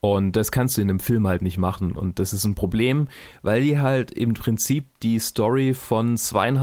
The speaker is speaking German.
Und das kannst du in einem Film halt nicht machen. Und das ist ein Problem, weil die halt im Prinzip die Story von zweieinhalb